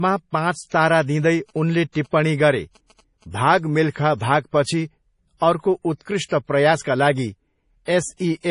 पाँच तारा दिँदै उनले टिप्पणी गरे, 'भाग मिल्खा भाग'पछि अर्को उत्कृष्ट प्रयासका लागि एस ई